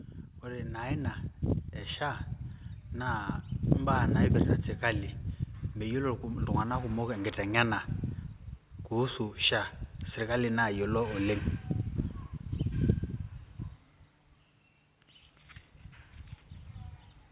ore naaa ina e SHA naa ibaa naipirta serkali, meyiolo iltunganak kumok ina ibaa naipirta SHA serkali naayiolo oleng..